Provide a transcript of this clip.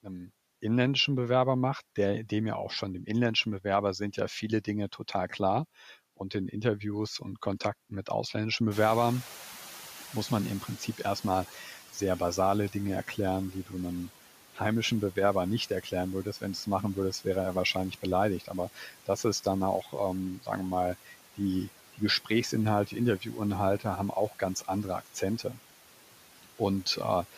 einem inländischen Bewerber macht, der, dem ja auch schon dem inländischen Bewerber sind ja viele Dinge total klar. Und in Interviews und Kontakten mit ausländischen Bewerbern muss man im Prinzip erstmal sehr basale Dinge erklären, die du einem heimischen Bewerber nicht erklären würdest. Wenn du es machen würdest, wäre er wahrscheinlich beleidigt. Aber das ist dann auch, ähm, sagen wir mal, die, die Gesprächsinhalte, Interviewinhalte haben auch ganz andere Akzente. Und äh,